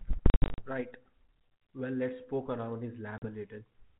Right, well let's poke around his lab a little.